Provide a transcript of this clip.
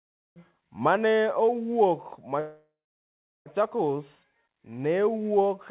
Mane owuok machakos ne wuok